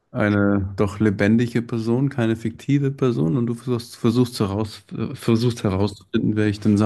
eine doch lebendige Person, keine fiktive Person und du versuchst, versuchst, heraus, äh, versuchst herauszufinden, wer ich denn